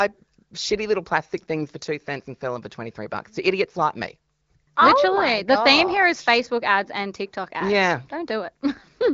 shitty little plastic things for two cents and sell them for 23 bucks to idiots like me. Oh Literally. Oh the theme here is Facebook ads and TikTok ads. Yeah. Don't do it.